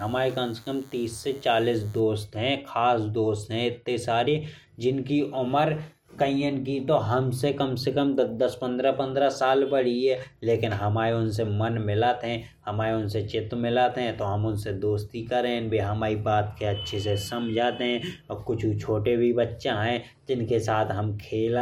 हमाये कम से कम तीस से चालीस दोस्त हैं खास दोस्त हैं। इत्ते सारे जिनकी उमर कईयों की तो हमसे कम से कम दस पंद्रह साल बड़ी है। लेकिन हमाये उनसे मन मिलत ऐन हमाये उनसे चित्त मिलत हैं। तो हम उनसे दोस्ती करें हैं वे हमई बात के अच्छे से समझत हैं। और कुच्छू छोटे भी बच्चा हैं जिनके साथ हम खेलत